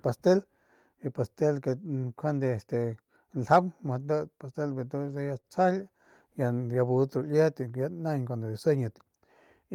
pastel biu pastel ke njuande este ljaung ma lets y ya tsjajaly ya budat ru liedat ya naañ kuandu ya sijiñat